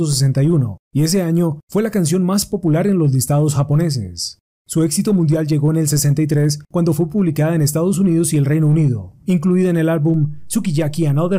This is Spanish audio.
1961 y ese año fue la canción más popular en los listados japoneses. Su éxito mundial llegó en el 63 cuando fue publicada en Estados Unidos y el Reino Unido, incluida en el álbum Tsukiyaki and Other